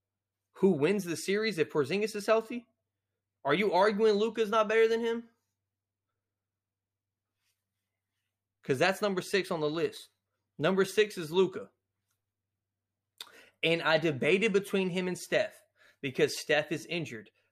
who wins the series if Porzingis is healthy? Are you arguing Luka's not better than him? Because that's number six on the list. Number six is Luka. And I debated between him and Steph because Steph is injured.